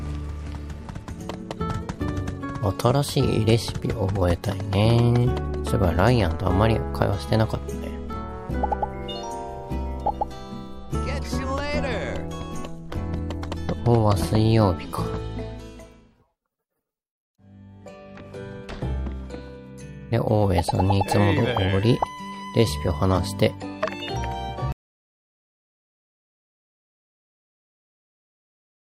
新しいレシピを覚えたいね。そういえばライアンとあんまり会話してなかったね。今日は水曜日か。で、大江さんにいつも通りレシピを話して、